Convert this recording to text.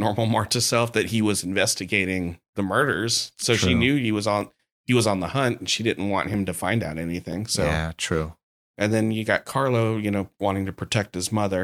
normal Marta self that he was investigating the murders. So true. she knew he was on he was on the hunt and she didn't want him to find out anything. So Yeah, true. And then you got Carlo, you know, wanting to protect his mother.